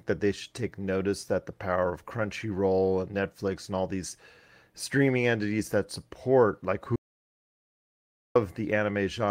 that they should take notice that the power of Crunchyroll and Netflix and all these streaming entities that support like Hulu of the anime